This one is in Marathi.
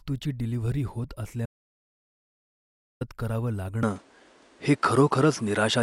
वस्तूची डिलिव्हरी होत असल्यामुळे परत करावं लागणं हे खरोखरच निराशाजनक